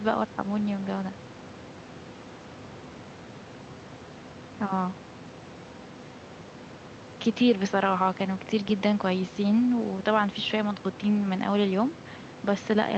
بقى وارحموني والجو ده اه كتير بصراحة كانوا كتير جدا كويسين وطبعا في شوية مضغوطين من أول اليوم بس لا